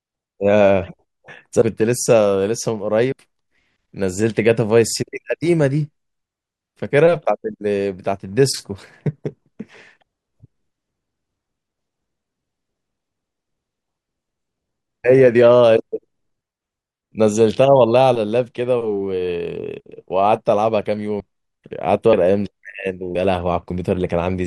يا تصدق كنت لسه لسه من قريب نزلت جاتا فايس سيتي القديمة دي فاكرها بتاعة ال... بتاعة الديسكو هي دي اه نزلتها والله على اللاب كده و... وقعدت العبها كام يوم قعدت بقى ايام زمان ويا لهوي على الكمبيوتر اللي كان عندي